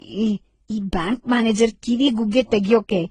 ಈ bank manager ಕಿವಿ ಗುಗ್ಗೆ ತೆಗ್ಯೋಕೆ